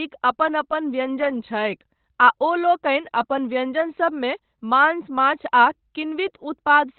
अपन अपन व्यञ्जन छैक, आ ओलोकनि अपन व्यञ्जन सबमे मांस, माछ आ किण्वित उत्पादसभक